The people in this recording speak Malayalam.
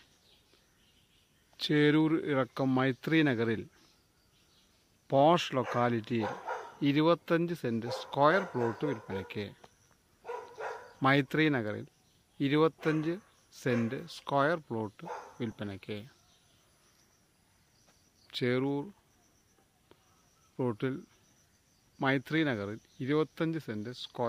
ചേരൂർ ഇറക്കം മൈത്രി നഗറിൽ പോഷ് ലൊക്കാലിറ്റിയിൽ ഇരുപത്തഞ്ച് സെൻറ്റ് സ്ക്വയർ പ്ലോട്ട് വിൽപ്പനയ്ക്ക് മൈത്രി നഗറിൽ ഇരുപത്തഞ്ച് സെൻറ്റ് സ്ക്വയർ പ്ലോട്ട് വിൽപ്പനയ്ക്ക് ചേരൂർ പ്ലോട്ടിൽ മൈത്രി നഗറിൽ ഇരുപത്തഞ്ച് സെൻറ്റ് സ്ക്വയർ